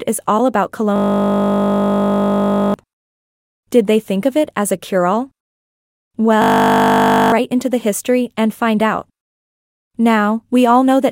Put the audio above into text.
is all about colonial Did they think of it as a cure all? Well, right into the history and find out. Now, we all know that